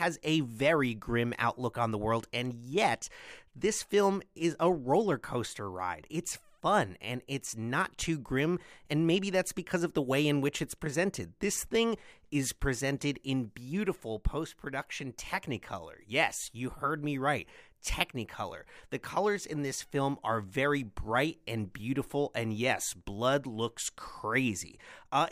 has a very grim outlook on the world, and yet, this film is a roller coaster ride. It's fun and it's not too grim, and maybe that's because of the way in which it's presented. This thing is presented in beautiful post production Technicolor. Yes, you heard me right. Technicolor. The colors in this film are very bright and beautiful, and yes, blood looks crazy. Uh,